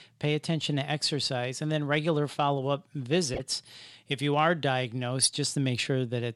pay attention to exercise, and then regular follow up visits if you are diagnosed, just to make sure that